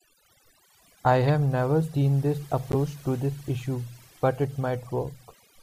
I have never seen this approach to this issue, but it might work.